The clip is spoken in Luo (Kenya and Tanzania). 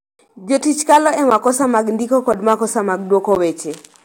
Jotich kalo e makosa mag ndiko kod makosa mag dwoko weche